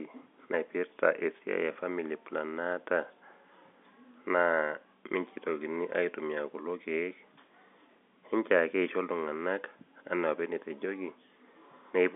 naipirta esiai e family plan naata naa mincho eitokini aitumia kulo keek inchoo ake eisho iltung'anak anaaopa enetejoki peeiputi